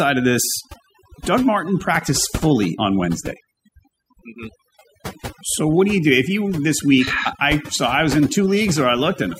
side of this, Doug Martin practiced fully on Wednesday. Mm-hmm. So what do you do if you this week? I, so I was in two leagues, or I looked, and the